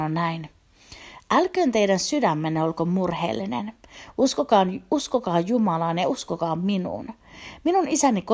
näin. Älköön teidän sydämenne olko murheellinen. Uskokaa, uskokaa Jumalaan ja uskokaa minuun. Minun isäni